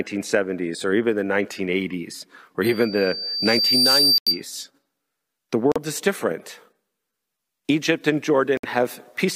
1970s or even the 1980s or even the 1990s. The world is different. Egypt and Jordan have peace